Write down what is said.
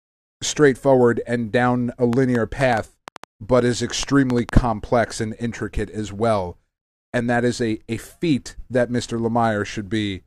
straightforward and down a linear path, but is extremely complex and intricate as well. And that is a, a feat that Mr. Lemire should be